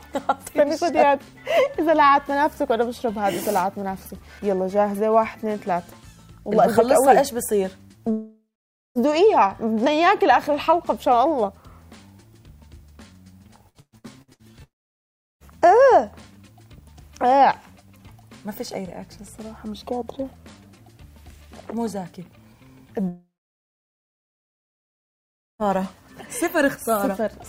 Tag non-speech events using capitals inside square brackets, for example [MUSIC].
[LAUGHS] استني اذا لعت منافسك وانا بشرب هذا اذا لعت منافسي يلا جاهزه واحد اثنين ثلاثه والله خلصها ايش بصير؟ لا اصدقيها بدنا اياك لاخر الحلقه ان شاء الله اه اه ما فيش اي رياكشن الصراحه مش قادره مو زاكي قد صفر خساره صفر